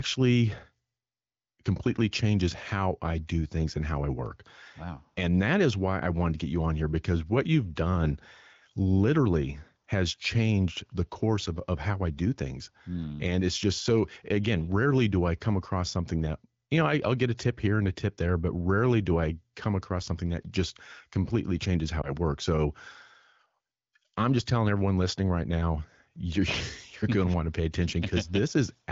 actually completely changes how I do things and how I work. Wow. And that is why I wanted to get you on here because what you've done literally has changed the course of, of how I do things. Hmm. And it's just so, again, rarely do I come across something that, you know, I, will get a tip here and a tip there, but rarely do I come across something that just completely changes how work. So I'm just telling everyone listening right now, you, you're going to want to pay attention because this is